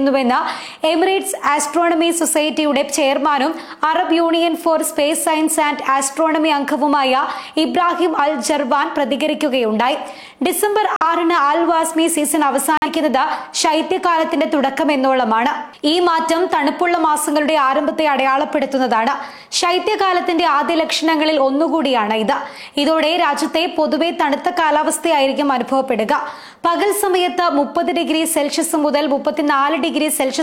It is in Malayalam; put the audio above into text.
ചെയ്യുന്നുവെന്ന് എമിറേറ്റ്സ് ആസ്ട്രോണമി സൊസൈറ്റിയുടെ ചെയർമാനും Arab union for space science and astronomy അംഗവുമായ ഇബ്രാഹിം അൽ ജർവാൻ പ്രതികരിക്കുകയുണ്ടായി ഡിസംബർ ആറിന് അൽ വാസ്മി സീസൺ അവസാനിക്കുന്നത് ശൈത്യകാലത്തിന്റെ തുടക്കമെന്നോളമാണ് ഈ മാറ്റം തണുപ്പുള്ള മാസങ്ങളുടെ ആരംഭത്തെ അടയാളപ്പെടുത്തുന്നതാണ് ശൈത്യകാലത്തിന്റെ ആദ്യ ലക്ഷണങ്ങളിൽ ഒന്നുകൂടിയാണ് ഇത് ഇതോടെ രാജ്യത്തെ പൊതുവെ തണുത്ത കാലാവസ്ഥയായിരിക്കും അനുഭവപ്പെടുക പകൽ സമയത്ത് മുപ്പത് ഡിഗ്രി സെൽഷ്യസ് മുതൽ മുപ്പത്തിനാല് ഡിഗ്രി സെൽഷ്യസ്